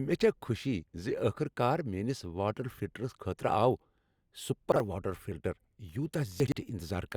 مےٚ چھےٚ خوشی زِ ٲخٕر کار میٲنس واٹر فلٹرس خٲطرٕ آو سپیر واٹر فلٹر یوتاہ زیٹھہِ انتظار